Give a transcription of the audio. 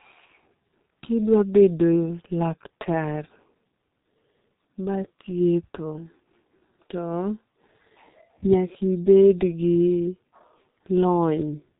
nikidwa bedo laktar mathietho to nyaki bed gi lony.